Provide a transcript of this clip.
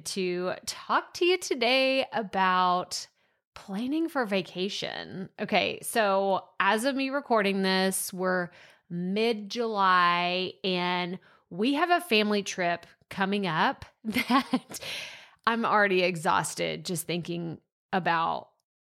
to talk to you today about planning for vacation. Okay, so as of me recording this, we're mid July and we have a family trip coming up that I'm already exhausted just thinking about